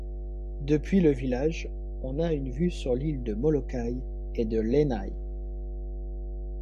Depuis le village on a une vue sur l'île de Molokai et de Lanai.